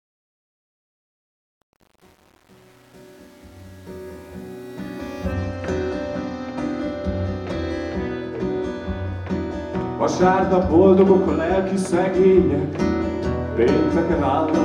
Vasárnap boldogok a lelki szegények, Pénteken állnak